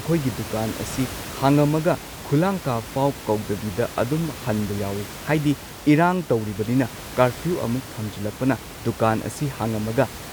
ꯃꯈꯣꯏꯒꯤ ꯗꯨꯀꯥꯟ ꯑꯁꯤ ꯍꯥꯡꯉꯝꯃꯒ ꯈꯨꯂꯥꯡꯈꯥꯐꯥꯎ ꯀꯧꯗꯕꯤꯗ ꯑꯗꯨꯝ ꯍꯟꯕ ꯌꯥꯎꯏ꯫ ꯍꯥꯏꯗꯤ ꯏꯔꯥꯡ ꯇꯧꯔꯤꯕꯅꯤꯅ ꯀꯥꯔꯐ꯭ꯌꯨ ꯑꯃꯨꯛ ꯊꯝꯖꯤꯜꯂꯛꯄꯅ ꯗꯨꯀꯥꯟ ꯑꯁꯤ ꯍꯥꯡꯉꯝꯃꯒ